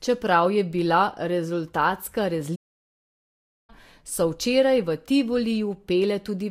Čeprav je bila rezultatska razlika so včeraj v Tivoliju pele tudi